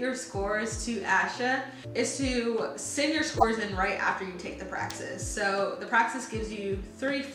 your scores to ASHA is to send your scores in right after you take the Praxis. So the Praxis gives you three